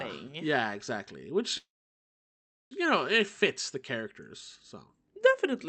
kind of yeah, exactly. Which you know it fits the characters. So definitely,